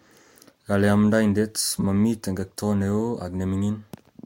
Kole omdoidet momi tekekto neo ak nemikin.